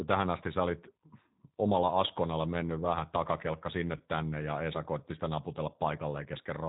tähän asti sä olit omalla askonalla mennyt vähän takakelkka sinne tänne ja Esa koitti sitä naputella paikalleen kesken